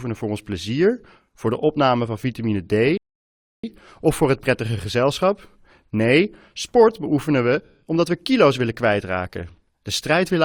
voor ons plezier, voor de opname van vitamine D of voor het prettige gezelschap. Nee, sport beoefenen we omdat we kilo's willen kwijtraken, de strijd willen